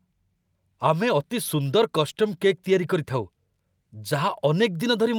ଆମେ ଅତି ସୁନ୍ଦର କଷ୍ଟମ୍ କେକ୍ ତିଆରି କରିଥାଉ, ଯାହା ଅନେକଦିନ ଧରି